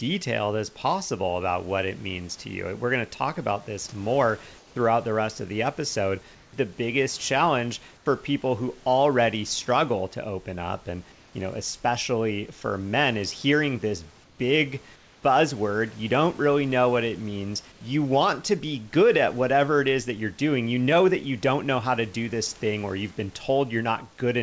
detailed as possible about what it means to you. We're going to talk about this more throughout the rest of the episode. The biggest challenge for people who already struggle to open up, and, you know, especially for men, is hearing this big buzzword. You don't really know what it means. You want to be good at whatever it is that you're doing. You know that you don't know how to do this thing, or you've been told you're not good